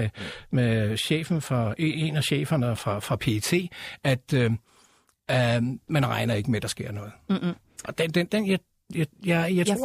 med chefen for, e- en af cheferne fra, fra PET, at øh, øh, man regner ikke med, at der sker noget. Mm-hmm. Og den, den, den, jeg, jeg, jeg, jeg, tror